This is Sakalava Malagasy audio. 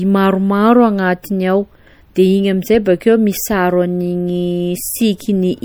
maromaro agnatiny ao de igny am'izay bakeo misaro an'igny sikiny